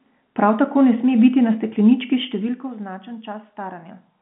Prav tako ne sme biti na steklenički s številko označen čas staranja.